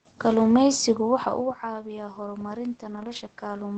Kalluumaysigu waxa uu caawiyaa horumarinta nolosha kalluumaysatada.